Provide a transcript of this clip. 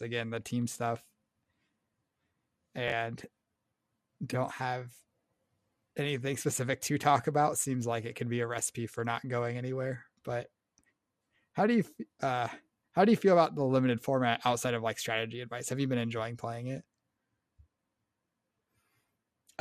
again the team stuff and don't have anything specific to talk about seems like it could be a recipe for not going anywhere but how do you uh how do you feel about the limited format outside of like strategy advice have you been enjoying playing it